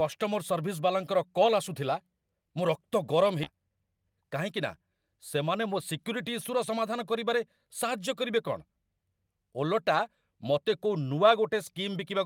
customer service ବାଲାଙ୍କର call ଆସୁଥିଲା, ମୋ' ରକ୍ତ ଗରମ କାହିଁକିନା ସେମାନେ ମୋ' ସିକ୍ୟୁରିଟି ଇସ୍ୟୁର ସମାଧାନ କରିବାରେ ସାହାଯ୍ୟ କରିବେ କ'ଣ, ଓଲଟା ମତେ କୋଉ ଗୋଟେ ନୂଆ ସ୍କିମ୍ ବିକିବାକୁ